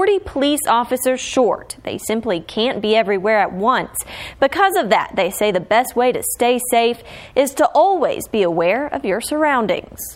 police officers short. They simply can't be everywhere at once. Because of that, they say the best way to stay safe is to always be aware of your surroundings.